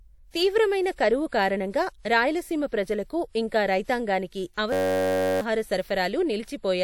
తీవ్రమైన కరువు కారణంగా, రాయలసీమ ప్రజలకు ఇంకా రైతాంగానికి ఆహార సరఫరాలు నిలిచిపోయాయి.